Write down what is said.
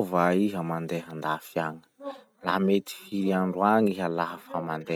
va iha mandeha andafy any? La mety firy andro any iha lafa mandeha